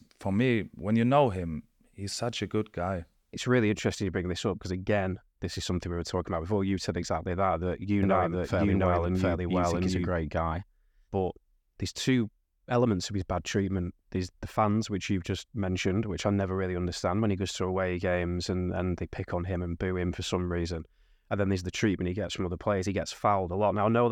for me, when you know him, he's such a good guy it's really interesting you bring this up because again, this is something we were talking about before. You said exactly that that you know him fairly well and you you think he's a great guy, but there's two elements of his bad treatment. There's the fans, which you've just mentioned, which I never really understand when he goes to away games and and they pick on him and boo him for some reason. And then there's the treatment he gets from other players. He gets fouled a lot. Now I know